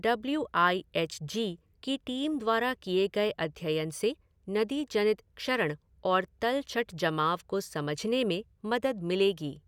W I H G की team द्वारा किए गए अध्ययन से नदी जनित क्षरण और तलछट जमाव को समझने में मदद मिलेगी